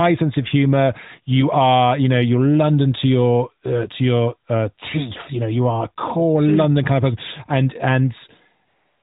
sense of humor. You are, you know, you're London to your uh, to your uh, teeth. You know, you are a core hmm. London kind of person, and and